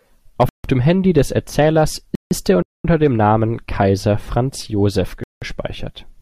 Auf dem Handy des Erzählers ist er unter dem Namen "Kaiser Franz Josef" gespeichert.